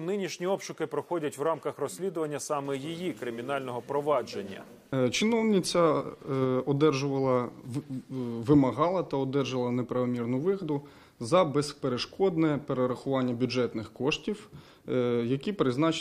нинішні обшуки проходять в рамках розслідування саме її кримінального провадження. Е, чиновниця е, одержувала вимагала та одержала неправомірну вигоду за безперешкодне перерахування бюджетних коштів, е, які призначені